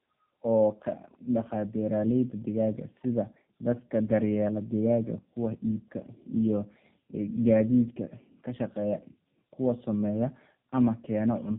oo ka dhasha beeraleyda digaagga sida dadka daryeela digaagga, kuwa iibka iyo gaadiidka ka shaqeeya, kuwa sameeya ama keena cunto